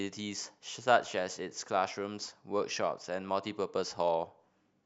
facilities such as its classrooms workshops and multipurpose hall